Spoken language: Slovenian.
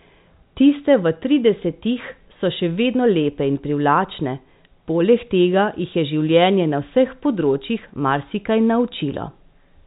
Tiste v tridesetih so še vedno lepe in privlačne, poleg tega jih je življenje na vseh področjih marsikaj naučilo.